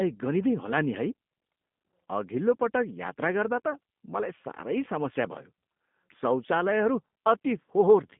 गरिँदै होला नि है? अघिल्लो पटक यात्रा गर्दा त मलाई साह्रै समस्या भयो। शौचालयहरू अति फोहोर